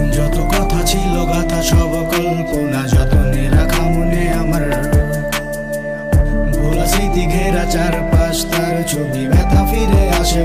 যত কথা ছিল গাথা সব কল্পনা যতনে রাখা মনে আমার ভোলা স্মৃতি ঘেরা চারপাশ তার ছবি ব্যথা ফিরে আসে